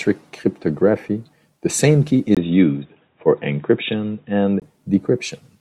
cryptography the same key is used for encryption and decryption.